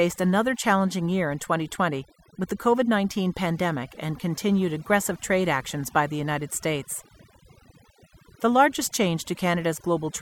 faced another challenging year in 2020 with the COVID 19 pandemic and continued aggressive trade actions by the United States. The largest change to Canada's global